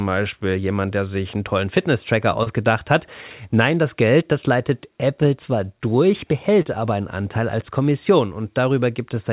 Beispiel jemand, der sich einen tollen Fitness-Tracker ausgedacht hat. Nein, das Geld, das leitet Apple zwar durch, behält aber einen Anteil als Kommission und darüber gibt es